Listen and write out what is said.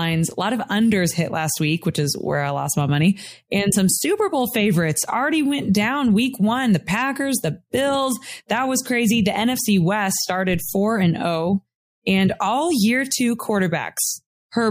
headlines. A lot of unders hit last week, which is where I lost my money. And some Super Bowl favorites already went down week one. The Packers, the Bills. That was crazy. The NFC West started 4 and 0. And all year two quarterbacks,